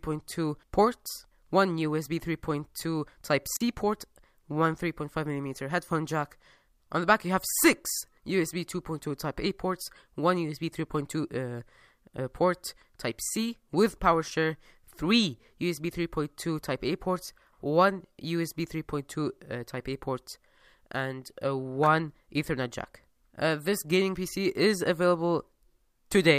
3.2 ports, 1 USB 3.2 Type C port, one 3.5mm headphone jack. On the back, you have 6 USB 2.2 Type A ports, one USB 3.2 uh, uh, port Type C with PowerShare, three USB 3.2 Type A ports, one USB 3.2 uh, Type A port, and uh, one Ethernet jack. Uh, this gaming PC is available today,